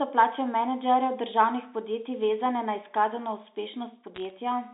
plače menedžerjev državnih podjetij vezane na izkazano uspešnost podjetja?